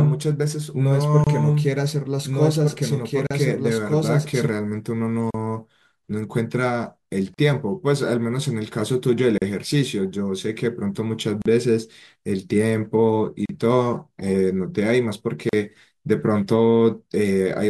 muchas veces uno no es porque no quiera hacer las cosas, sino porque de verdad que realmente uno no, no encuentra el tiempo. Pues al menos en el caso tuyo del ejercicio, yo sé que de pronto muchas veces el tiempo y todo eh, no te hay más porque de pronto eh, hay